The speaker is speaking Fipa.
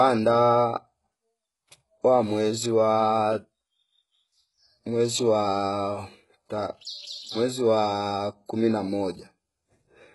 wanda wamwezi waa mwezi waa ta mwezi waa kumi na moja